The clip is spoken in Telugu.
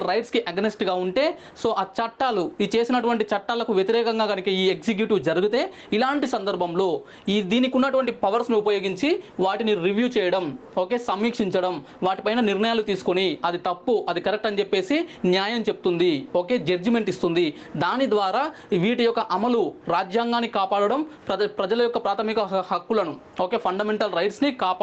రైట్స్కి అగనిస్ట్గా ఉంటే సో ఆ చట్టాలు ఈ చేసినటువంటి చట్టాలకు వ్యతిరేకంగా కనుక ఈ ఎగ్జిక్యూటివ్ జరిగితే ఇలాంటి సందర్భంలో ఈ దీనికి ఉన్నటువంటి పవర్స్ను ఉపయోగించి వాటిని రివ్యూ చేయడం ఓకే సమీక్షించడం వాటిపైన నిర్ణయాలు తీసుకొని అది తప్పు అది కరెక్ట్ అని చెప్పేసి న్యాయం చెప్తుంది ఓకే జడ్జిమెంట్ ఇస్తుంది దాని ద్వారా వీటి యొక్క అమలు రాజ్యాంగాన్ని కాపాడడం ప్రజల యొక్క ప్రాథమిక హక్కు హక్కులను ఓకే ఫండమెంటల్ రైట్స్ని